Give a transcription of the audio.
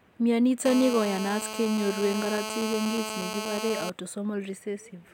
Mianitanikoyanat kenyoru en korotik en kit nekibare autosomal recessive